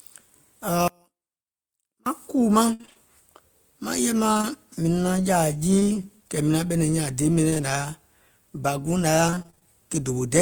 Ɔ̀ɔ̀, maŋ kùù maŋ maŋ yè maŋ mìŋ jȧȧ jii kɛ̀ mìŋ naŋ jȧȧ jii kɛ̀ maŋ ɓɛ̀nɛ̀ŋ nyȧȧŋ deè miŋ nɛ̀ nȧŋ yaȧ, ke ɓȧ guùŋ nȧŋ yaȧ, ke dòwòdɛɛ̀,